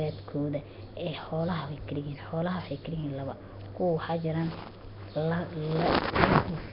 badkooda ee xoolaha waa yihiin ,xoolaha waxay kala yihiin laba, uwo waxaa jiran la